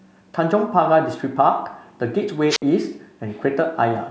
Tanjong Pagar Distripark The Gateway East and Kreta Ayer